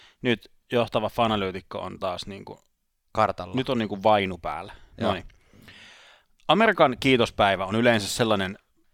Nyt johtava fanalyytikko on taas niin kuin kartalla. Nyt on niin kuin vainu päällä. Amerikan kiitospäivä on yleensä sellainen